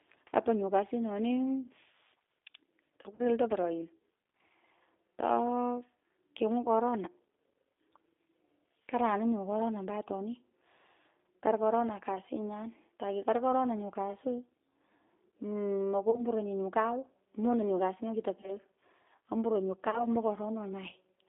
opon nyo kasi noni, takorelto poroin to kingwon korona, karanin nyo korona ombo atoni, kar korona kasinyan. Kar korona nyu kasi, mmh, mokomburonye nyu kau, mono nyu kasi nyo kito kegh, omburon nyu kau ombo korononai.